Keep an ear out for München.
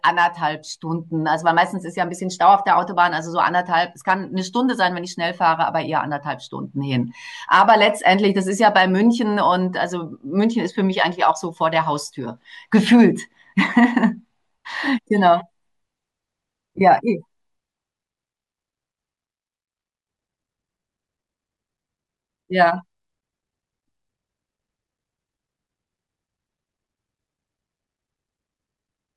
anderthalb Stunden. Also weil meistens ist ja ein bisschen Stau auf der Autobahn, also so anderthalb, es kann eine Stunde sein, wenn ich schnell fahre, aber eher anderthalb Stunden hin. Aber letztendlich, das ist ja bei München und also München ist für mich eigentlich auch so vor der Haustür. Gefühlt. Genau. Ja, eh. ja.